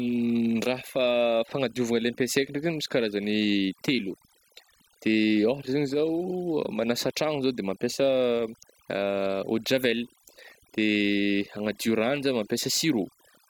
fa- fagnadiovagna le ampisaiko ndray zany karazany telo, de ôhatra zany zao magnasa tragno, de mampiasa eau de javel, de agnadio ragno zah mampiasa sirop,